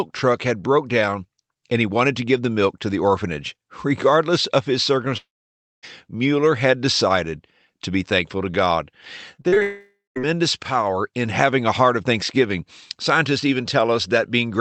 truck had broke down and he wanted to give the milk to the orphanage. Regardless of his circumstances, Mueller had decided to be thankful to God. There tremendous power in having a heart of thanksgiving. Scientists even tell us that being